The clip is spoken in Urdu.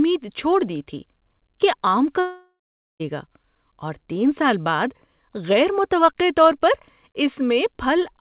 امید چھوڑ دی تھی کہ آم کا دے گا، اور تین سال بعد غیر متوقع طور پر اس میں پھل